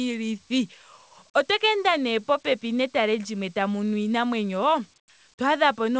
oshitilithi. Otwaka ende nee pooha netale limwe tamu nu iinamwenyo. otwaadha nee